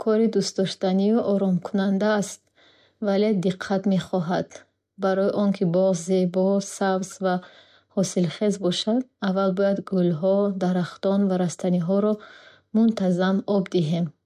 кори дӯстдоштанию оромкунанда аст, вале диққат мехоҳад. Барои он ки боғ зебо, сабз ва ҳосилхез бошад, аввал бояд гулҳо, дарахтон ва растаниҳоро мунтазам об диҳем.